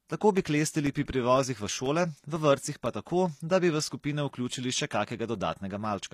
Tako bi klestili pri prevozih v šole, v vrtcih pa tako, da bi v skupine vključili še kakega dodatnega malčka.